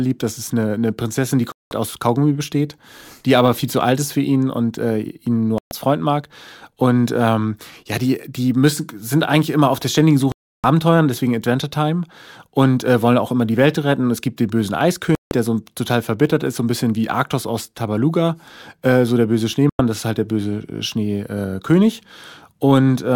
verliebt. Das ist eine, eine Prinzessin, die komplett aus Kaugummi besteht, die aber viel zu alt ist für ihn und äh, ihn nur als Freund mag. Und ähm, ja, die, die müssen, sind eigentlich immer auf der ständigen Suche Abenteuern, deswegen Adventure Time. Und äh, wollen auch immer die Welt retten. Es gibt den bösen Eiskönig, der so total verbittert ist, so ein bisschen wie Arktos aus Tabaluga. Äh, so der böse Schneemann, das ist halt der böse äh, Schneekönig. Und